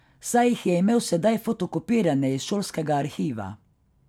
Saj jih je imel sedaj fotokopirane iz šolskega arhiva.